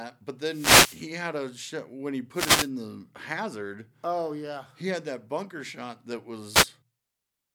that but then he had a shot when he put it in the hazard oh yeah he had that bunker shot that was